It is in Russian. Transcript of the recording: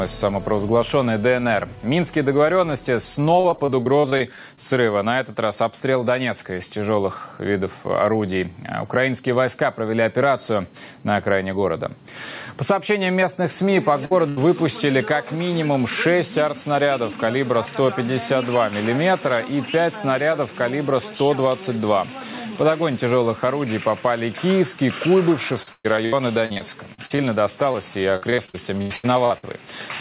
из самопровозглашенной ДНР. Минские договоренности снова под угрозой срыва. На этот раз обстрел Донецка из тяжелых видов орудий. Украинские войска провели операцию на окраине города. По сообщениям местных СМИ, по городу выпустили как минимум 6 артснарядов калибра 152 миллиметра и 5 снарядов калибра 122. Под огонь тяжелых орудий попали Киевские, Куйбышевские районы Донецка. Сильно Украины досталось и окрестностям Ясиноватовой.